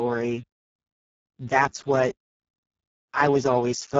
story, that's what I was always